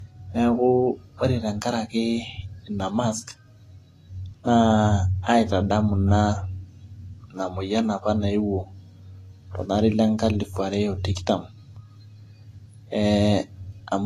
Neaku ore tenkaraki Ina mask naitadamu naa ina moyian opa naewuo tolari opa le nkalifu are o tikitam amu